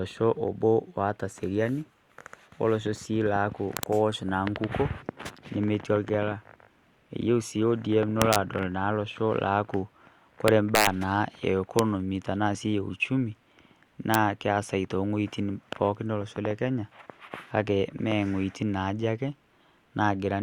losho obo lata seriani olosho sii aku koosh naa nkuko nemetii lgela iyeu sii ODM nepuo naa adol losho laku kore mbaa naa ekonomi tanasi uchumi naa keasai ng'wejitin pookin elosho lekenya kake mengojiti naji ake nagira